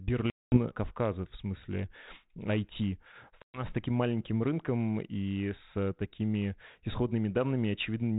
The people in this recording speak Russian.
Берлин Кавказа, в смысле IT. Страна с таким маленьким рынком и с такими исходными данными, очевидно, не